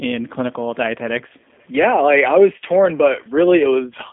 in clinical dietetics. Yeah, like I was torn, but really it was